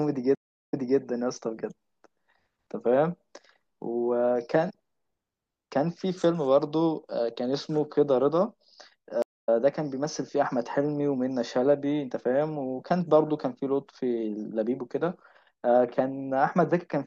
كوميدي جدا يا اسطى بجد أنت فاهم وكان كان في فيلم برضه آه، كان اسمه كده رضا آه، ده كان بيمثل فيه احمد حلمي ومنة شلبي انت فاهم وكان برضو كان فيه لطفي لبيب وكده آه، كان احمد زكي كان